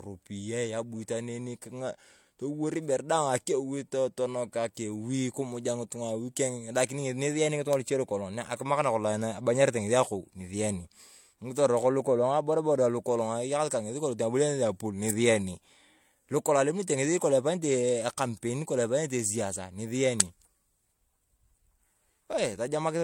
ngaropiaye abu itwaaa eyeen toliwor ibore daang ake awi tonok ake awi kimuja ngitung’a lakini ngesi nisi yani ngitang’a luche lokong ngikimak nakolong abanyarete ngesi akou. Ngisorok lokolong abodaboda lokong ayakasi ka ngesi lokolong aboliate apuul nisiyani lokolong alemute a kampein epanyete esiasa nisiani. Wooe tajamaku